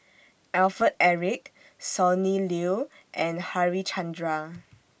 Alfred Eric Sonny Liew and Harichandra